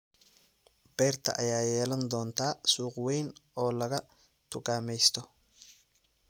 Beerta ayaa yeelan doonta suuq weyn oo laga dukaameysto.